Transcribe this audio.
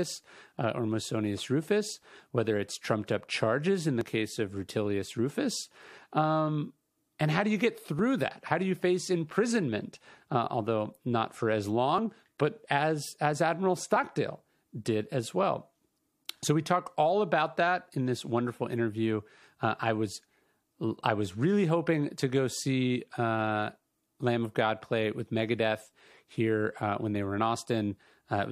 uh, or Musonius Rufus, whether it's trumped up charges in the case of Rutilius Rufus. Um, and how do you get through that? How do you face imprisonment, uh, although not for as long, but as, as Admiral Stockdale did as well? So we talk all about that in this wonderful interview. Uh, I was I was really hoping to go see uh, Lamb of God play with Megadeth here uh, when they were in Austin. Uh, it